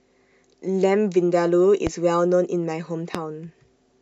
Lamb Vindaloo IS Well known in My Hometown